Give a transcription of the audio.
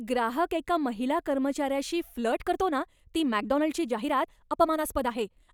ग्राहक एका महिला कर्मचाऱ्याशी फ्लर्ट करतो ना, ती मॅकडोनाल्डची जाहिरात अपमानास्पद आहे